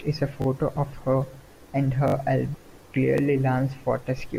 is a photo of her and her Albert, clearly Lance Fortescue.